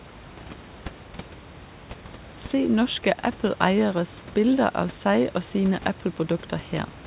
Se norske Apple-eieres bilder av seg og sine Apple-produkter her!